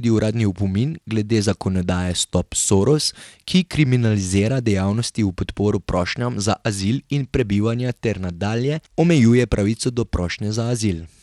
tudi uradni opomin glede zakonodaje Stop Soros, ki kriminalizira dejavnosti v podporo prošnjam za azil in prebivanje ter nadalje omejuje pravico do prošnje za azil.